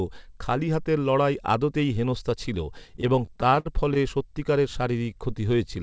খালি হাতের লড়াই আদতেই হেনস্থা ছিল এবং তার ফলে সত্যিকারের শারীরিক ক্ষতি হয়েছিল।